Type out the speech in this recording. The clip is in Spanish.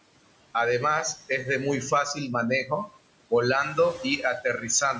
Además es de muy fácil manejo, volando y aterrizando.